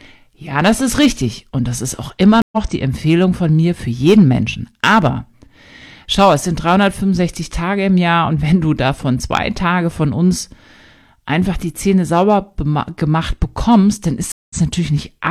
Ja, das ist richtig und das ist auch immer noch die Empfehlung von mir für jeden Menschen. Aber schau, es sind 365 Tage im Jahr und wenn du davon zwei Tage von uns einfach die Zähne sauber gemacht bekommst, dann ist natürlich nicht